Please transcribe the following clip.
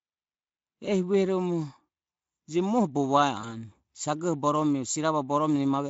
Ehi vuehorovoromo je muoho bogo vae anue. Sagohe borome siravae borome nemaveoho